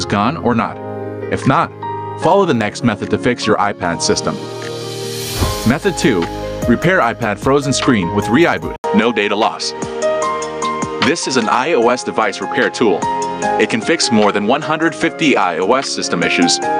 gone or not. If not, follow the next method to fix your iPad system. Method 2. Repair iPad frozen screen with ReiBoot, no data loss. This is an iOS device repair tool it can fix more than 150 iOS system issues.